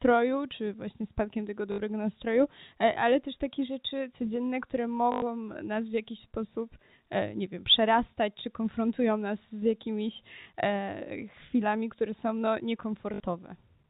nastroju, czy właśnie spadkiem tego dobrego nastroju, ale też takie rzeczy codzienne, które mogą nas w jakiś sposób, nie wiem, przerastać, czy konfrontują nas z jakimiś chwilami, które są no, niekomfortowe.